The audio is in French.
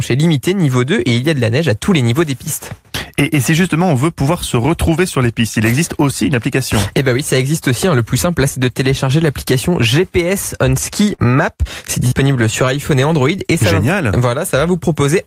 est limité, niveau 2, et il y a de la neige à tous les niveaux des pistes. Et, et si justement on veut pouvoir se retrouver sur les pistes, il existe aussi une application. Eh bien oui, ça existe aussi. Hein. Le plus simple, c'est de télécharger l'application GPS on Ski Map. C'est disponible sur iPhone et Android. Et ça Génial. voilà, ça va vous proposer